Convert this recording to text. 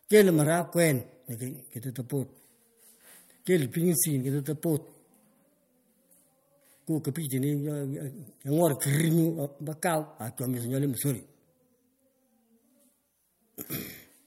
keluu marakwen aketo topot. keluu pepsin keto topot ngo kapichtine kengor kirirr nyu ombo kau akyomisho nyole msuri.